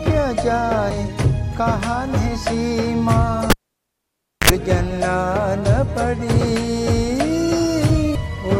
क्या जाने कहा सीमा उलझन न पड़ी